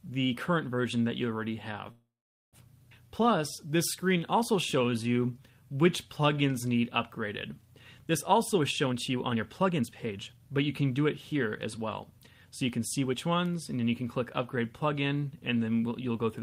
the current version that you already have. Plus, this screen also shows you which plugins need upgraded. This also is shown to you on your plugins page but you can do it here as well. So you can see which ones, and then you can click Upgrade Plugin, and then we'll, you'll go through